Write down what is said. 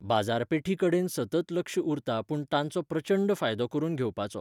बाजारपेठी कडेन सतत लक्ष उरता पूण तांचो प्रचंड फायदो करून घेवपाचो